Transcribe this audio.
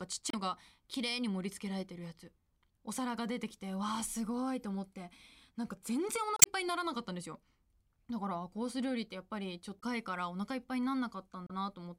かちっちのが綺麗に盛り付けられてるやつ。お皿が出てきて、わあ、すごいと思って、なんか全然おっぱいにならなかったんですよ。だから、コース料理ってやっぱりちょっ高いからお腹いっぱいになんなかったんなと思っ